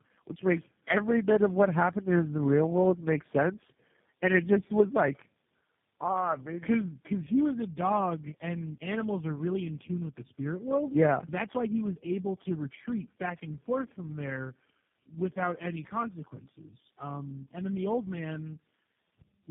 which makes every bit of what happened in the real world make sense. And it just was like, ah, oh, because because he was a dog, and animals are really in tune with the spirit world. Yeah, that's why he was able to retreat back and forth from there without any consequences. Um, and then the old man